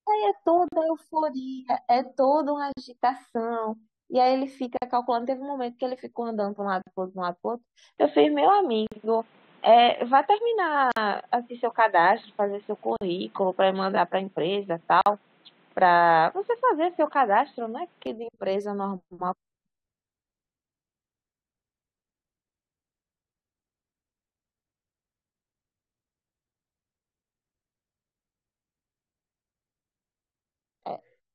é toda a euforia, é toda uma agitação, e aí ele fica calculando, teve um momento que ele ficou andando para um lado, para outro, pra um lado, para outro, eu fiz, meu amigo, é, vá terminar, assim, seu cadastro, fazer seu currículo para mandar para a empresa, tal, para você fazer seu cadastro, né, que de empresa normal, é,